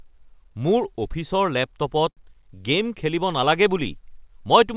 মোৰ অফিচৰ লেপটপত গে'ম খেলিব নালাগে বুলি মই